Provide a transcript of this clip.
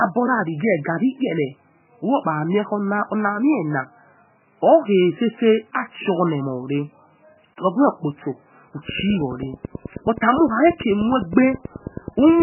eghe ghaia iyemeun ldro kpo hie ola akiin na oighe sese acholenioreh wewe okposo uchi ware ugha ghe ke